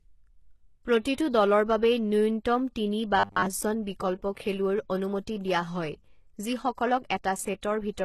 প্ৰতিটো দলৰ বাবে ন্যূনতম তিনি বা পাঁচজন বিকল্প খেলুৱৈৰ অনুমতি দিয়া হয়, যিসকলক এটা ছেটৰ